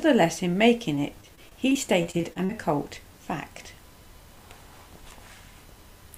nevertheless, in making it, he stated an occult